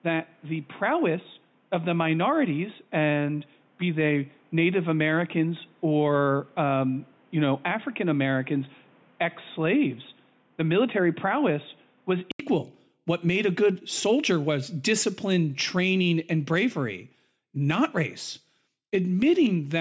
that the prowess of the minorities, and be they Native Americans or um, you know African Americans, ex-slaves, the military prowess was equal. What made a good soldier was discipline, training, and bravery, not race. Admitting